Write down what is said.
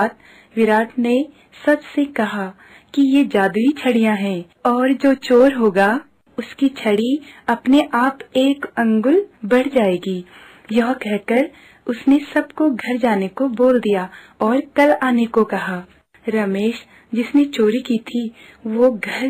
बाद विराट ने से कहा कि ये जादुई छड़िया हैं और जो चोर होगा उसकी छड़ी अपने आप एक अंगुल बढ़ जाएगी यह कहकर उसने सबको घर जाने को बोल दिया और कल आने को कहा रमेश जिसने चोरी की थी वो घर